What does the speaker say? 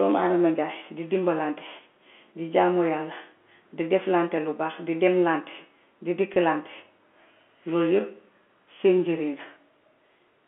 doom aadama njaay di dimbalante, di jaamu yàlla, di defalaante lu baax, di demlaante, di dikklaante, yooy yépp seen njëriñ la.